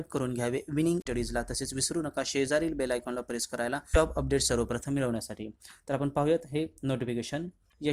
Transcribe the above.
करून घ्यावे विनिंग स्टडीजला तसेच विसरू नका शेजारील बेल आयकॉनला प्रेस करायला जॉब अपडेट सर्वप्रथम मिळवण्यासाठी तर आपण पाहूयात हे नोटिफिकेशन